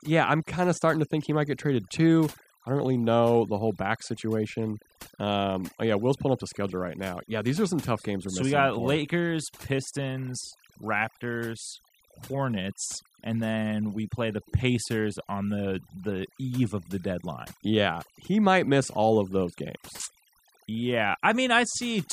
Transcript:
yeah, I'm kind of starting to think he might get traded too. I don't really know the whole back situation. Um, oh yeah, Will's pulling up the schedule right now. Yeah, these are some tough games we're so missing. So we got for. Lakers, Pistons, Raptors, Hornets, and then we play the Pacers on the the eve of the deadline. Yeah, he might miss all of those games. Yeah, I mean, I see